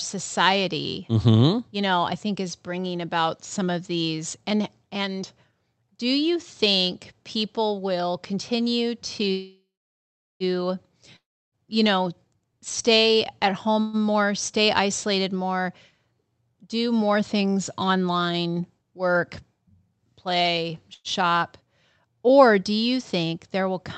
society, mm-hmm. you know, I think is bringing about some of these. And and do you think people will continue to, you know, stay at home more, stay isolated more, do more things online, work, play, shop? Or do you think there will